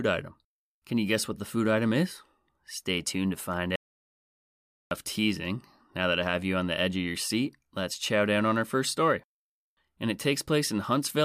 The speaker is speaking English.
item. Can you guess what the food item is? Stay tuned to find enough teasing. Now that I have you on the edge of your seat, let's chow down on our first story. And it takes place in Huntsville,